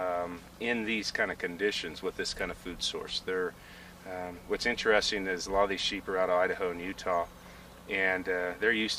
um, in these kind of conditions with this kind of food source. They're, um, what's interesting is a lot of these sheep are out of Idaho and Utah, and uh, they're used